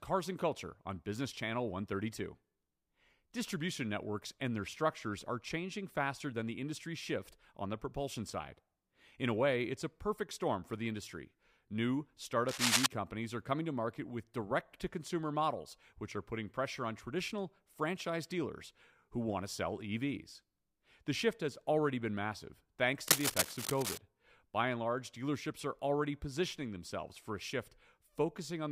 Cars and Culture on Business Channel 132. Distribution networks and their structures are changing faster than the industry shift on the propulsion side. In a way, it's a perfect storm for the industry. New startup EV companies are coming to market with direct to consumer models, which are putting pressure on traditional franchise dealers who want to sell EVs. The shift has already been massive, thanks to the effects of COVID. By and large, dealerships are already positioning themselves for a shift focusing on